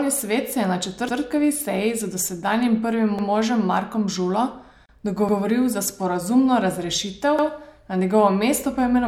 svet se je na četrtkovi seji z dosedanjim prvim možem Markom Žulo dogovoril za sporazumno razrešitev, na njegovo mesto pa